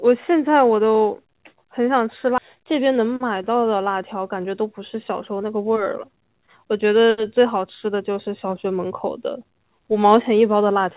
我现在我都很想吃辣这边能买到的辣条感觉都不是小时候那个味儿了。我觉得最好吃的就是小学门口的五毛钱一包的辣